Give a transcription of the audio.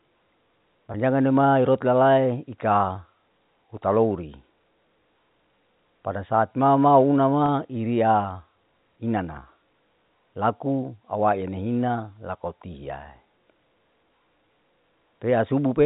manjangane irotkalae ika uta louri, pada saat mama unama iria inana, laku awae nehina laku au tiae, pea subu